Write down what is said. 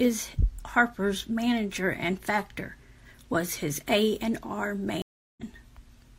is Harper's manager and Factor was his A and R man.